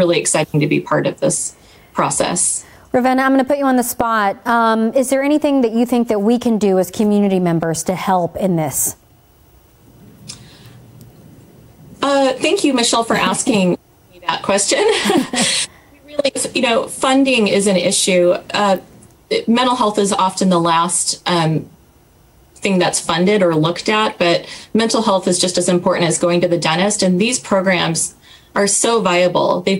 really exciting to be part of this process. Ravenna, I'm going to put you on the spot. Um, is there anything that you think that we can do as community members to help in this? Uh, thank you, Michelle, for asking me that question. really, you know, funding is an issue. Uh, mental health is often the last um, thing that's funded or looked at, but mental health is just as important as going to the dentist. And these programs are so viable. They've